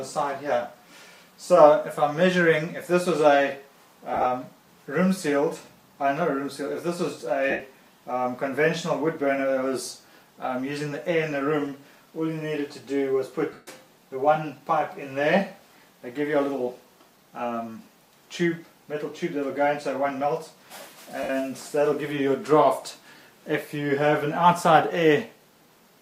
the side here. So if I'm measuring, if this was a um, room sealed, I uh, know room sealed, if this was a um, conventional wood burner that was um, using the air in the room, all you needed to do was put the one pipe in there. They give you a little um, tube, metal tube that'll go inside one melt, and that'll give you your draft. If you have an outside air